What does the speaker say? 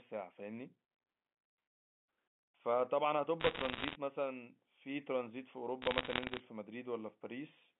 ساعه فاهمني فطبعا هتبقى ترانزيت مثلا في ترانزيت في اوروبا مثلا ننزل في مدريد ولا في باريس